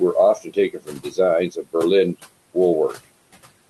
were often taken from designs of Berlin wool work.